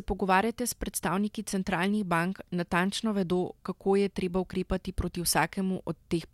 pogovarjate s predstavniki centralnih bank, natančno vedo, kako je treba ukrepati proti vsakemu od teh